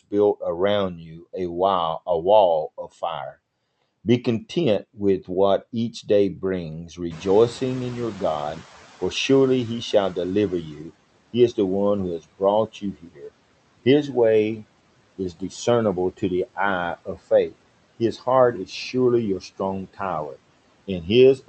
built around you a wall, a wall of fire. Be content with what each day brings, rejoicing in your God, for surely he shall deliver you. He is the one who has brought you here his way is discernible to the eye of faith. His heart is surely your strong tower. In his